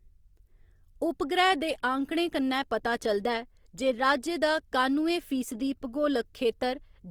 उपग्रह दे आंकड़ें कन्नै पता चलदा ऐ जे राज्य दा कानुए फीसदी भूगोलक खेतर